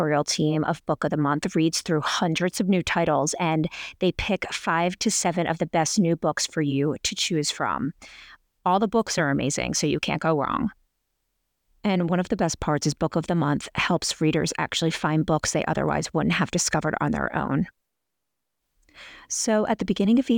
team of Book of the Month reads through hundreds of new titles and they pick five to seven of the best new books for you to choose from. All the books are amazing, so you can't go wrong. And one of the best parts is Book of the Month helps readers actually find books they otherwise wouldn't have discovered on their own. So at the beginning of